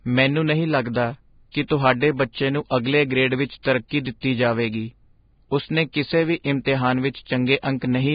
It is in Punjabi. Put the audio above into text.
ਮੈਨੂੰ ਨਹੀਂ ਲੱਗਦਾ ਕਿ ਤੁਹਾਡੇ ਬੱਚੇ ਨੂੰ ਅਗਲੇ ਗ੍ਰੇਡ ਵਿੱਚ ਤਰੱਕੀ ਦਿੱਤੀ ਜਾਵੇਗੀ। ਉਸ ਨੇ ਕਿਸੇ ਵੀ ਇਮਤਿਹਾਨ ਵਿੱਚ ਚੰਗੇ ਅੰਕ ਨਹੀਂ